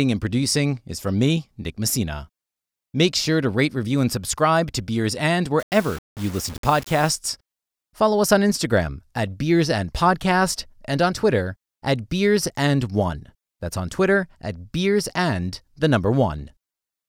and producing is from me, Nick Messina. Make sure to rate, review, and subscribe to Beers and wherever you listen to podcasts. Follow us on Instagram at Beers and Podcast and on Twitter at Beers and One. That's on Twitter at Beers and the number one.